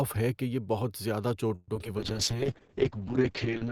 ہے کہ یہ بہت زیادہ چوٹوں کی وجہ سے ایک برے کھیل میں